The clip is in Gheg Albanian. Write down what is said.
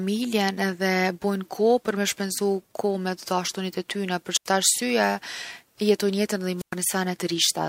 familjen edhe bojnë kohë për me shpenzu kohë me t’dashtunit e tyne për qët arsyje e jetojnë jetën edhe i marrin senet rishtaz.